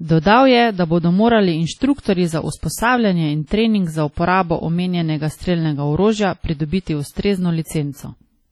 Dodal je, da bodo morali inštruktorji za usposabljanje in trening za uporabo omenjenega strelnega orožja pridobiti ustrezno licenco.